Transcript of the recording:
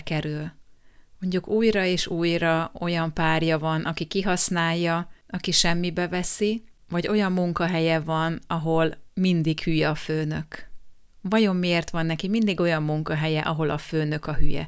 kerül. Mondjuk újra és újra olyan párja van, aki kihasználja, aki semmibe veszi, vagy olyan munkahelye van, ahol mindig hülye a főnök. Vajon miért van neki mindig olyan munkahelye, ahol a főnök a hülye,